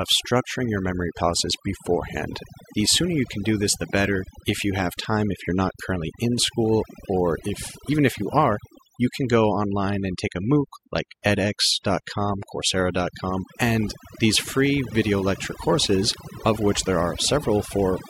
structuring your memory palaces beforehand the sooner you can do this, the better. If you have time, if you're not currently in school, or if even if you are, you can go online and take a MOOC like edX.com, Coursera.com, and these free video lecture courses, of which there are several for